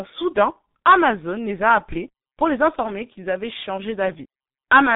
soudain, Amazon les a appelés pour les informer qu'ils avaient changé d'avis.